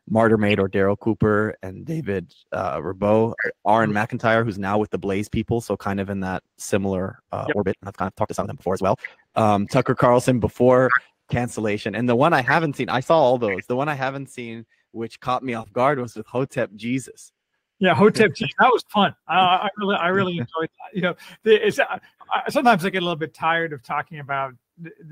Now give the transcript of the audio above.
Martyr Made or Darryl Cooper, and David uh, Reaboi, Aaron mm-hmm. McIntyre, who's now with the Blaze people, so kind of in that similar uh, yep. orbit. And I've kind of talked to some of them before as well. Um, Tucker Carlson before cancellation. And the one I haven't seen, I saw all those. The one I haven't seen, which caught me off guard, was with Hotep Jesus. Yeah, Hotep Team. That was fun. I really, I really enjoyed. That. You know, it's, uh, I, sometimes I get a little bit tired of talking about the,